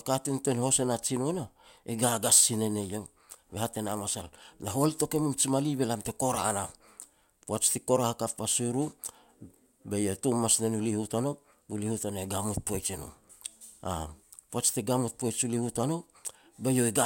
katun te hos e na jino nah, e gagas sin e ne iau, be hat e na masal, "Na hol touk e mum ji mali be lam te kora nam." Poaj ti kora hakap pas u ru, be iau tom hamas ne no liho tanou, bu leho tanou e gamut poij i no. Poaj te gamut poaj u liho tanou, be iau e